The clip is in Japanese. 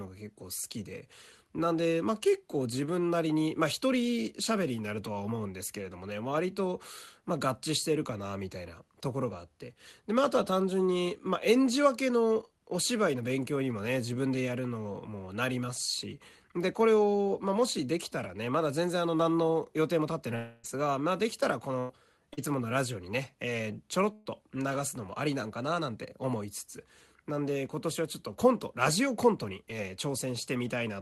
のが結構好きで。なんで、まあ、結構自分なりに、まあ、一人喋りになるとは思うんですけれどもね、割と、まあ、合致してるかな、みたいなところがあって。で、まあ、あとは単純に、まあ、演じ分けのお芝居の勉強にもね、自分でやるのもなりますし、で、これを、まあ、もしできたらね、まだ全然あの、何の予定も立ってなすが、まあ、できたらこの、いつものラジオにね、えー、ちょろっと流すのもありなんかななんて思いつつ、なんで今年はちょっとコント、ラジオコントに、えー、挑戦してみたいな